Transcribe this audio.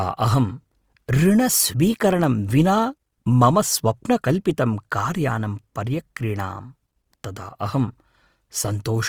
अहम् ऋणस्वीकरणं विना मम स्वप्नकल्पितं कारयानं पर्यक्रीणाम्, तदा अहम्